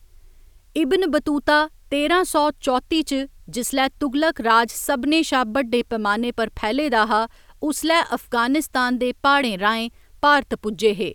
इब्न बतूता तेरां सौ चौत्ती च जिसलै तुगलक राज सभनें शा बड्डे पैमाने पर फैले दा हा, उसलै अफगानिस्तान दे प्हाड़ें राहें भारत पुज्जे हे।